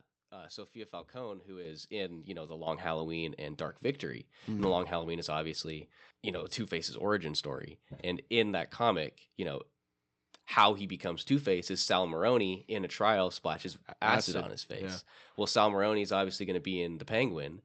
uh, Sophia Falcone, who is in you know the Long Halloween and Dark Victory. Mm-hmm. And the hmm. Long Halloween is obviously you know Two Face's origin story, and in that comic, you know how he becomes Two Face is Sal Maroni in a trial splashes acid, acid. on his face. Yeah. Well, Sal Maroni is obviously going to be in the Penguin